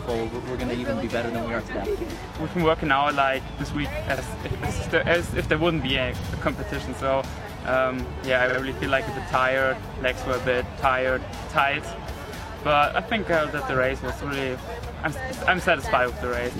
fold, we're going to even be better than we are today. We've been working out like this week as if, as if, there, as if there wouldn't be a, a competition. So um, yeah, I really feel like a bit tired, legs were a bit tired, tight. But I think uh, that the race was really, I'm, I'm satisfied with the race.